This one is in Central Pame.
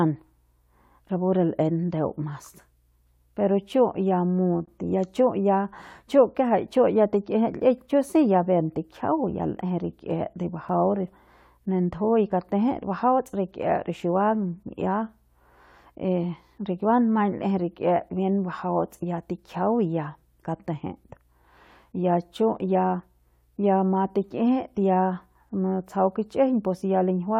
pan rapu re l'en ndeu mas pero chu' ya mut ya chu' ya chu kiajai chu' ya tikijit l'ik chu' si ya bien tikiajau ya l'eje rik'ie de bajau ne ndujui katejet bajauts rik'ie rixiuang mi'ia y rikiuan maiñ l'eje rikie bien bajauts ya tikiajau ya katejet ya chu' ya, ya ma tikijit ya manatsjau kich'ijiñ pus ya linjua'at